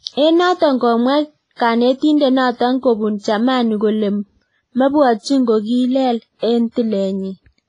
Eng notok, komwa kanetindet notok kobun jamani kole mebwatyin kokilel eng tilet nyiin